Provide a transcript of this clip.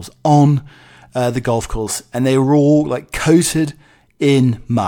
on uh, the golf course, and they were all like coated in mud.